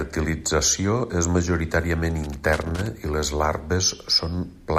fertilització és majoritàriament interna i les larves són